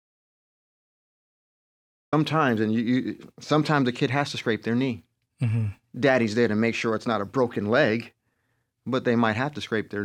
sometimes and you, you sometimes a kid has to scrape their knee. Mm-hmm. Daddy's there to make sure it's not a broken leg, but they might have to scrape their